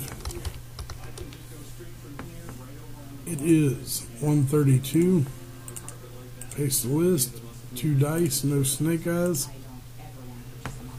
It is 132. Paste the list. Two dice, no snake eyes.